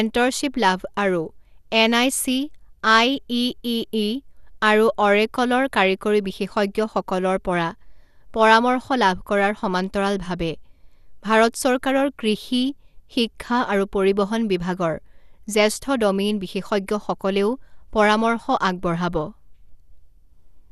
Mentorship লাভ আৰু NIC, IEEE আৰু অৰেকলৰ কাৰিকৰী বিশেষজ্ঞসকলৰপৰা পৰামৰ্শ লাভ কৰাৰ সমান্তৰালভাৱে ভাৰত চৰকাৰৰ কৃষি, শিক্ষা আৰু পৰিবহণ বিভাগৰ জ্যেষ্ঠ ডমেইন বিশেষজ্ঞসকলেও পৰামৰ্শ আগবঢ়াব।